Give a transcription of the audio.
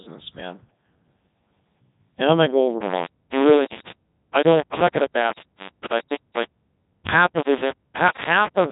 business, man. And I'm going to go over why. He really needs to. I don't, I'm not going to bash the man, but I think like half of his, half of